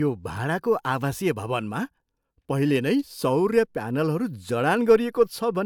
यो भाडाको आवासीय भवनमा पहिले नै सौर्य प्यानलहरू जडान गरिएको छ